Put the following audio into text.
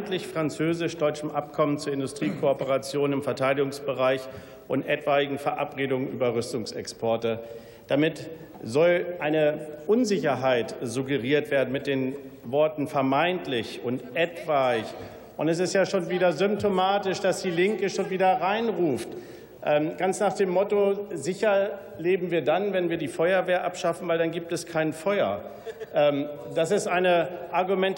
französisch-deutschen Abkommen zur Industriekooperation im Verteidigungsbereich und etwaigen Verabredungen über Rüstungsexporte. Damit soll eine Unsicherheit suggeriert werden mit den Worten vermeintlich und etwaig und es ist ja schon wieder symptomatisch, dass die Linke schon wieder reinruft. Ähm, ganz nach dem Motto, sicher leben wir dann, wenn wir die Feuerwehr abschaffen, weil dann gibt es kein Feuer. Ähm, das ist eine